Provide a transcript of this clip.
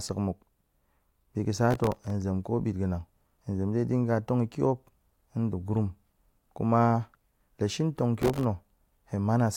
kasek muk bi ga̱ sa to hen zem ko bit ga̱nang hen zem ɗe dinga tong yi tiop nɗe gurum, kuma la shin tong tiop na̱ hen man a